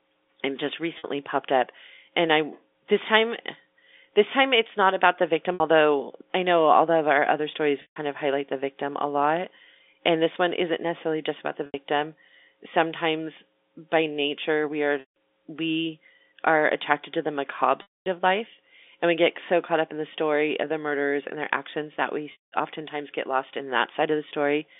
and just recently popped up. And I, this time, this time it's not about the victim, although I know all of our other stories, kind of highlight the victim a lot and this one isn't necessarily just about the victim. Sometimes by nature we are we are attracted to the macabre of life and we get so caught up in the story of the murderers and their actions that we oftentimes get lost in that side of the story